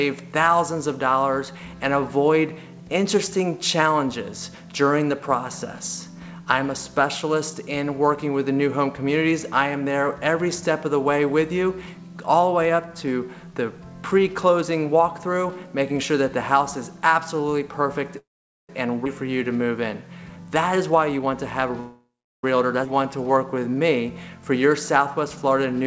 thousands of dollars and avoid interesting challenges during the process. I'm a specialist in working with the new home communities. I am there every step of the way with you, all the way up to the pre-closing walkthrough, making sure that the house is absolutely perfect and ready for you to move in. That is why you want to have a realtor. That's want to work with me for your Southwest Florida new